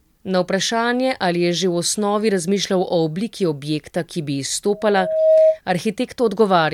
Na vprašanje, ali je že v osnovi razmišljal o obliki objekta, ki bi izstopala, arhitekt odgovarja: